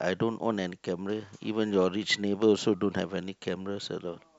I don't own an camera even your rich neighbor also don't have any cameras at all